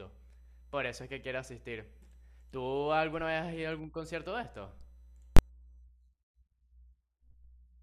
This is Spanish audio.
Por eso es que quiero asistir. ¿Tú alguna vez has ido a algún concierto de esto?